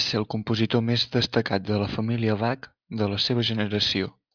ser el compositor més destacat de la família Bach de la seva generació.